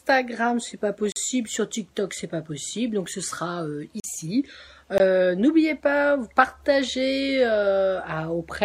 Instagram, c'est pas possible. Sur TikTok, c'est pas possible. Donc ce sera euh, ici. N'oubliez pas, vous partagez à, auprès